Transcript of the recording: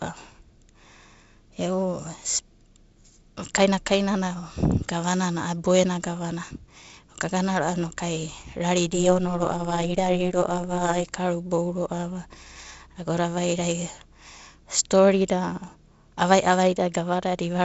ro'a. E'u kaina kaina na gavanana, boena gava nana inoku agana ro'ava inoku rarida iono ro'ava, irari ro'ava, ikarubou ro'a agoda vaida ai storida avai avaida gavada ivararo